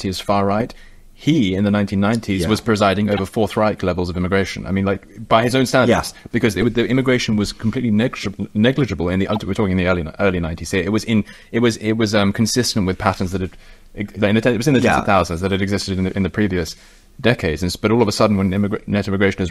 as far right, he in the 1990s yeah. was presiding over forthright levels of immigration. I mean, like by his own standards, yeah. because it, the immigration was completely negligible, negligible in the we're talking in the early early 90s here. It was in it was it was um, consistent with patterns that had it was in the yeah. 2000s that had existed in the, in the previous decades. but all of a sudden, when immigra net immigration is